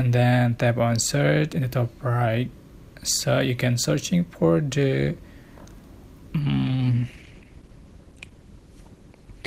and then tap on search in the top right so you can searching for the um,